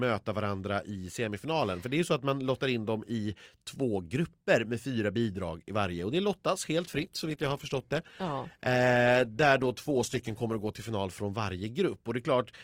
möta varandra i semifinalen. För det är ju så att man lottar in dem i två grupper med fyra bidrag i varje och det lottas helt fritt så vitt jag har förstått det. Ja. Eh, där då två stycken kommer att gå till final från varje grupp och det är klart,